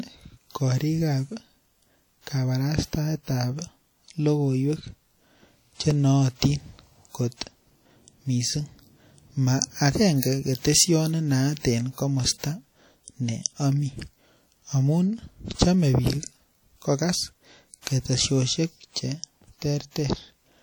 korikab kabatastaetab lokoiwek chenoyotin kot mising' ma agenge keteshet nenayat eng' komosta neamii amun chomei biik kokas ketesioshek cheterter